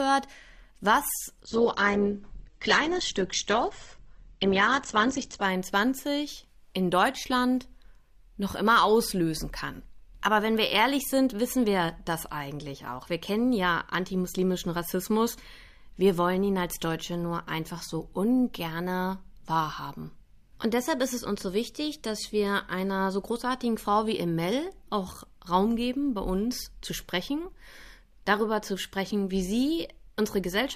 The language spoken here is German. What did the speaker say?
was so ein kleines Stück Stoff im Jahr 2022 in Deutschland noch immer auslösen kann. Aber wenn wir ehrlich sind, wissen wir das eigentlich auch. Wir kennen ja antimuslimischen Rassismus. Wir wollen ihn als Deutsche nur einfach so ungerne wahrhaben. Und deshalb ist es uns so wichtig, dass wir einer so großartigen Frau wie Emel auch Raum geben, bei uns zu sprechen, darüber zu sprechen, wie sie unsere Gesellschaft